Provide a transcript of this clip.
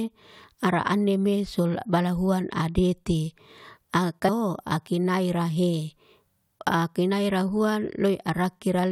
ara aneme, sol balahuan adete. Akai ukana'o akin nai rahe. Akenai rahuan loy arake rale